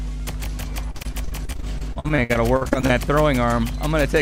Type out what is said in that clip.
Oh man, gotta work on that throwing arm. I'm gonna take